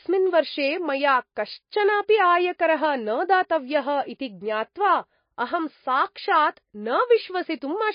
अस्मिन् वर्षे मया कश्चन अपि आयकरः न दातव्यः इति ज्ञात्वा अहं साक्षात् न विश्वसितुम्